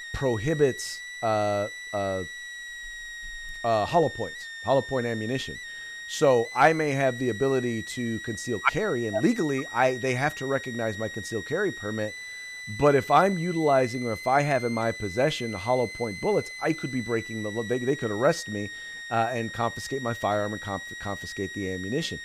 prohibits uh, uh, uh, hollow points, hollow point ammunition. So I may have the ability to conceal carry, and legally, I they have to recognize my concealed carry permit. But if I'm utilizing or if I have in my possession hollow point bullets, I could be breaking the they they could arrest me uh, and confiscate my firearm and conf- confiscate the ammunition.